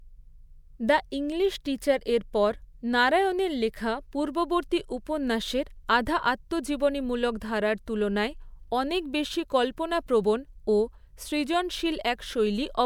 the English টিচার'এর পর, নারায়ণের লেখা পূর্ববর্তী উপন্যাসের আধা আত্মজীবনীমূলক ধারার তুলনায় অনেক বেশি কল্পনাপ্রবণ ও সৃজনশীল এক শৈলী